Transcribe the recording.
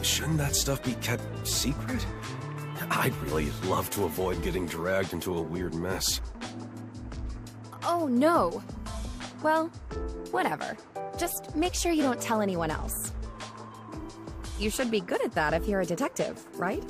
Shouldn't that stuff be kept secret? I'd really love to avoid getting dragged into a weird mess. Oh, no. Well, whatever. Just make sure you don't tell anyone else. You should be good at that if you're a detective, right?